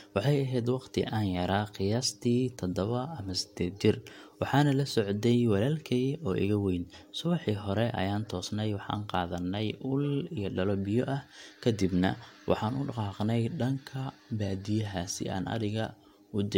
Waxay ahayd waqti aan yaraa, qiyaastii taddawa ama seddeed jir, waxaana la socday walaalkey oo iga weyn. Subaxii hore ayaan toosnay, waxaan qaadanay ul iyo dhalo biyo ah, ka dibna waxaan u dhaqaaqnay dhanka baadiyaha si aan ariga u